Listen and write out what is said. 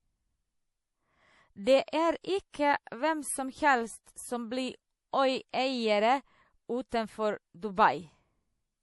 Det er ikke hvem som helst som blir øyeiere utenfor Dubai.